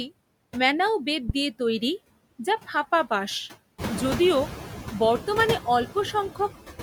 ম্যানাউ বেত দিয়ে তৈরি, যা ফাঁপা বাঁশ, যদিও বর্তমানে অল্প সংখ্যক